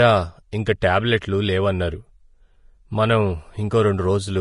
ఇంక టాబ్లెట్లు లేవన్నారు. మనం ఇంకో రెండు రోజులు